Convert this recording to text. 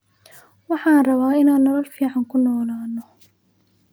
Waxan rawaa inan nolol ficn kunolano.